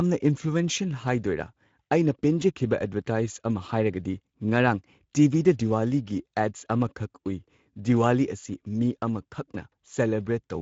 ꯌꯥꯝꯅ ꯏꯟꯐ꯭ꯂꯨꯑꯦꯟꯁꯦꯜ ꯍꯥꯏꯗꯣꯏꯔꯥ ꯑꯩꯅ ꯄꯦꯟꯖꯈꯤꯕ ꯑꯦꯗꯚꯔꯇꯥꯏꯖ ꯑꯃ ꯍꯥꯏꯔꯒꯗꯤ ꯉꯔꯥꯡ ꯇꯤ.ꯚꯤ.ꯗ ꯗꯤꯋꯥꯂꯤꯒꯤ ꯑꯦꯗ ꯑꯃꯈꯛ ꯎꯏ ꯗꯤꯋꯥꯂꯤ ꯑꯁꯤ ꯃꯤ ꯑꯃꯈꯛꯅ ꯁꯦꯂꯦꯕ꯭ꯔꯦꯠ